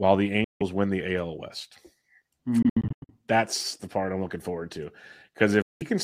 while the Angels win the AL West. Mm. That's the part I'm looking forward to, because if he can